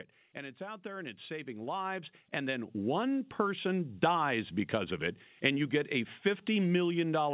And it's out there and it's saving lives, and then one person dies because of it, and you get a fifty million dollar